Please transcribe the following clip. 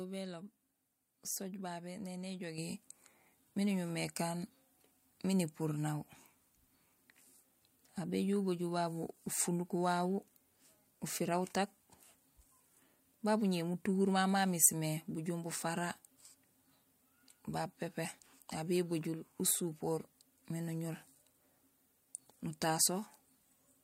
béloob sooj babé néni éjogi miin uñumé ékaan miin épuur nawu. Aw béjoow ubajul babu ufunuk wawu, ufira utaak, babu ñé mutuhur mau mamismé, bujumbufara, babu pépé, aw bébajul usupoor miin uñul: nutaso,